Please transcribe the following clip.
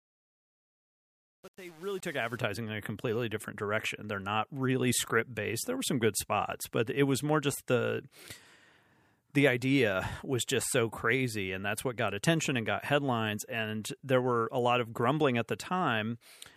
pieces. But they really took advertising in a completely different direction. They're not really script based. There were some good spots, but it was more just the the idea was just so crazy and that's what got attention and got headlines and there were a lot of grumbling at the time